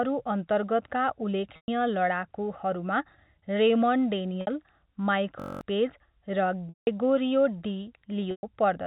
अन्तर्गतका उल्लेखनीय लडाकुहरूमा रेमन्ड डेनियल, माइकल पेज र ग्रेगोरियो डी लियो पर्दछन्।